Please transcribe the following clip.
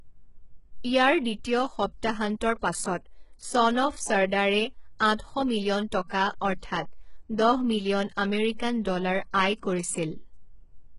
ইয়াৰ দ্বিতীয় সপ্তাহান্তৰ পাছত ছন অফ চৰ্দাৰে আঠ শ মিলিয়ন টকা অৰ্থাৎ দহ মিলিয়ন আমেৰিকান ডলাৰ আয় কৰিছিল।